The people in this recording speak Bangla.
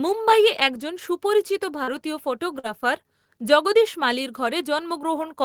মুম্বাইয়ে একজন সুপরিচিত ভারতীয় ফটোগ্রাফার জগদীশ মালির ঘরে জন্মগ্রহণ